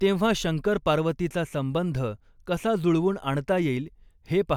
तेंव्हा शंकरपार्वतीचा संबंध कसा जुळवून आणता येईल हे